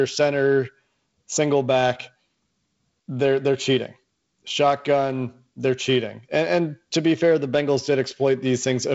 center, single back, they're they're cheating. Shotgun, they're cheating. And, and to be fair, the Bengals did exploit these things a